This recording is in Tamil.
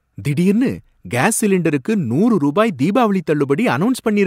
திடீர்னு கேஸ் சிலிண்டருக்கு நூறு ரூபாய் தீபாவளி தள்ளுபடி அனௌன்ஸ்